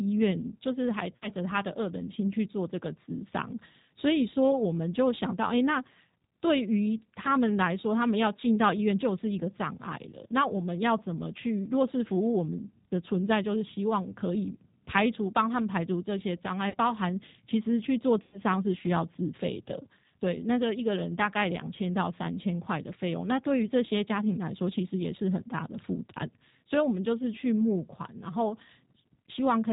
医院，就是还带着他的二等亲去做这个智商。所以说，我们就想到，哎，那对于他们来说，他们要进到医院就是一个障碍了。那我们要怎么去弱势服务？我们的存在就是希望可以排除、帮他们排除这些障碍，包含其实去做智商是需要自费的。对，那个一个人大概两千到三千块的费用，那对于这些家庭来说，其实也是很大的负担。所以，我们就是去募款，然后希望可